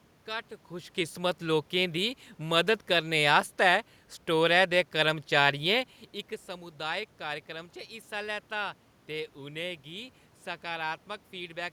घट्ट खुशकिस्मत लोकें दी मदद करने आस्तै स्टोरै दे कर्मचारियें इक सामुदाई कार्यक्रम च हिस्सा लैता ते उ'नें गी सकारात्मक फीडबैक